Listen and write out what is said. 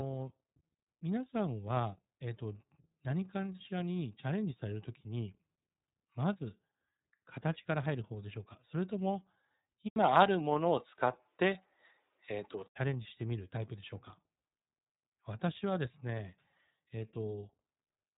のー、皆さんは、えっ、ー、と、何かしらにチャレンジされるときに、まず、形から入る方でしょうかそれとも、今あるものを使って、えっ、と、チャレンジしてみるタイプでしょうか私はですね、えっ、ー、と、